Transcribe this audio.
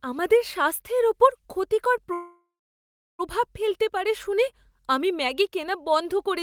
আমাদের স্বাস্থ্যের ওপর ক্ষতিকর প্রভাব ফেলতে পারে শুনে আমি ম্যাগি কেনা বন্ধ করে